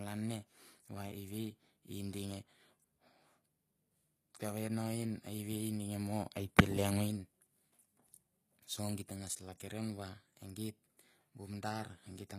malan ne va ive ding nge keve no in. ive in eng nga mo a i te leon in. so git ta ngas lakiran va egeit bu mandar ta